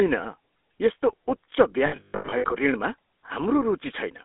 यस्तो उच्च ब्याज दर भएको ऋणमा हाम्रो रुचि छैन।